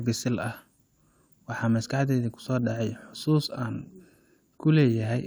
bisil ah, waxaa maskaxdayda kusoo dhacday xusuus aan ku leeyahay